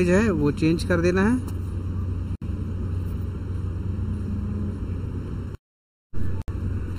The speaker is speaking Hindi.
है वो चेंज कर देना है